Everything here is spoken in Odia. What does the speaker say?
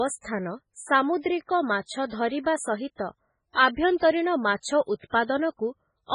ଅବସ୍ଥାନ ସାମୁଦ୍ରିକ ମାଛ ଧରିବା ସହିତ ଆଭ୍ୟନ୍ତରୀଣ ମାଛ ଉତ୍ପାଦନକୁ